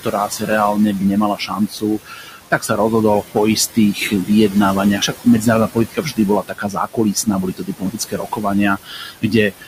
ktorá asi reálne by nemala šancu, tak sa rozhodol po istých vyjednávaniach. Však medzinárodná politika vždy bola taká zákulisná, boli to diplomatické rokovania, kde